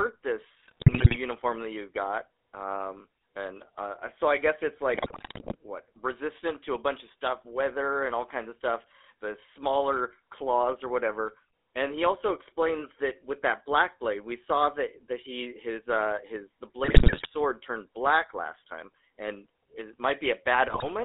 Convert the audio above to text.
hurt this new uniform that you've got. Um, and uh, so I guess it's like what resistant to a bunch of stuff, weather and all kinds of stuff, the smaller claws or whatever. And he also explains that with that black blade, we saw that that he his uh his the blade of his sword turned black last time, and it might be a bad omen